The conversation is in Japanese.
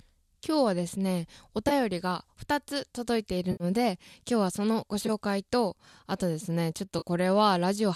今日はですねお便りが2つ届いているので今日はそのご紹介とあとですねちょっとこれはラジオ